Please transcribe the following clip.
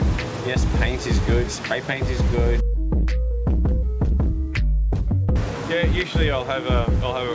yes, paint is good. Spray paint is good. Yeah, usually I'll have a I'll have